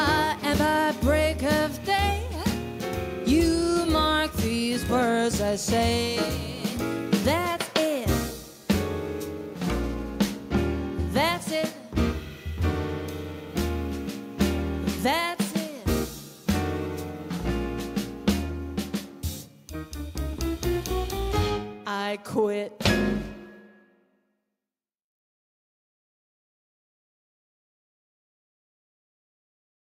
am by break of day. You mark these words I say. That's it. I quit.